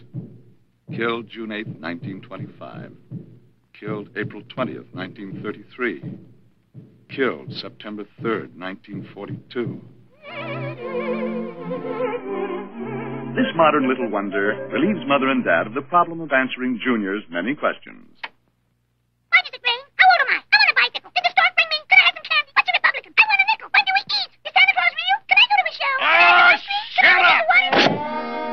Killed June 8, 1925. Killed April 20th, 1933. Killed September 3rd, 1942. This modern little wonder relieves Mother and Dad of the problem of answering Junior's many questions. Why does it rain? How old am I? I want a bicycle. Did the stork bring me? Could I have some candy? What's a Republican? I want a nickel. When do we eat? Is Santa Claus real? Can I go to a show? Oh, shut